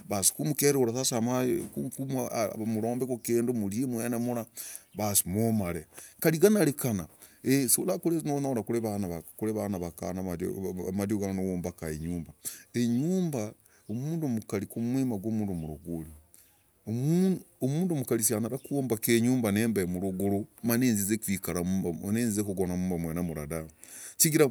Baas kurwumkerura rwaiua baas kumromberaku kindu mryi mwenemura baas mumare kari ganyarikana hii kuhula kuri vana. kuri vakana madiku gano nuwumbaka inyumba, inyumba. umundu mkari kumwima gwa mndu mrogori umndu mkari sianyara kwumbaka inyumba nembe mruguru maninziza kwikara ninzize kogona mmba mmba mwene mradave. chigira